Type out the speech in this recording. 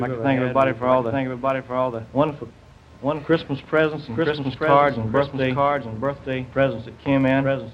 ever had. We would like to thank everybody for all the wonderful Christmas presents and Christmas cards and birthday presents